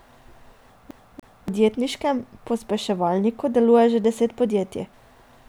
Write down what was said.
podjetniškem pospeševalniku deluje že deset podjetij.